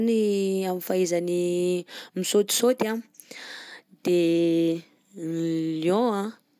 zany am'fahaizany misaotisaoty anh de lion anh,